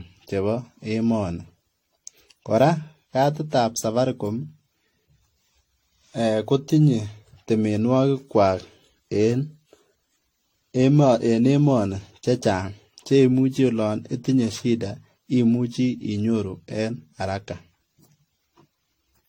chebo emoni ,koraa katitab Safaricom ee kotinye temenwokikwak en emoni chechang chemuchi olon itinye shida imuche inyoru en araka.